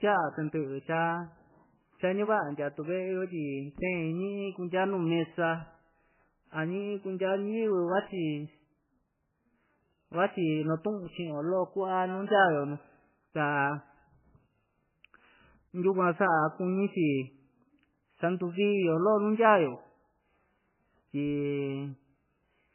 kundya'a tɨndɨ'ɨ cha cha ñava'a ndya tuve'e‑yo tyi tañi ñi'i kundyaa nu mesa a ñi'i kundyaa ñɨvɨ vachi vachi natu'un chi'in‑yo lo'o ku'a nu ndyaa‑yo nu ta yukuan sa'a kuñi‑chi sanduvii‑yo lo'o nundyaa‑yo tyi